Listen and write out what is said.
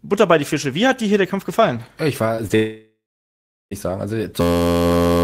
Butter bei die Fische. Wie hat dir hier der Kampf gefallen? Ich war sehr ich sagen. Also zum